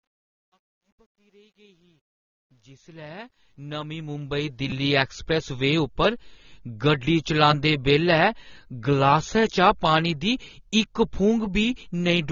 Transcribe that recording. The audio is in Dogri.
हक्की-बक्की रेही गेई ही जिसलै नमीं मुंबई-दिल्ली एक्सप्रैस्स-वेऽ उप्पर गड्डी चलांदे बेल्लै ग्लासै चा पानी दी इक फुंग बी नेईं